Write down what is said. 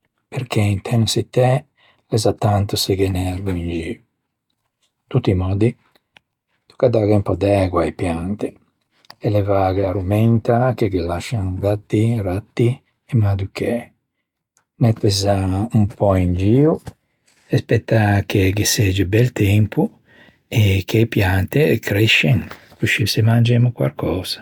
perché inte unna çittæ l'é za tanto se gh'é un erbo in gio. À tutti i mòddi, tocca dâghe un pö d'ægua a-e piante e levâghe a rumenta che ghe lascian gatti, ratti e mäducæ. Nettezzâ un pö in gio e spëtâ che ghe segge bello tempo e che e piante crescen coscì se mangemmo quarcösa.